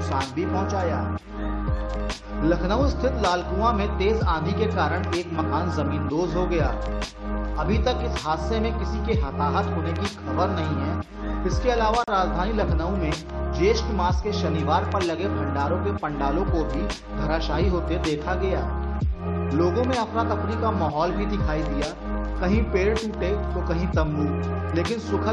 नुकसान भी पहुँचाया लखनऊ स्थित लालकुआ में तेज आंधी के कारण एक मकान जमीन दोज हो गया अभी तक इस हादसे में किसी के हताहत होने की खबर नहीं है इसके अलावा राजधानी लखनऊ में ज्येष्ठ मास के शनिवार पर लगे भंडारों के पंडालों को भी धराशायी होते देखा गया लोगों में अफरा तफरी का माहौल भी दिखाई दिया कहीं पेड़ टूटे तो कहीं तंबू लेकिन सुखद